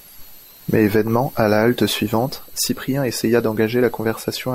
Mais vainement, à la halte suivante, Cyprien essaya d’engager la conversation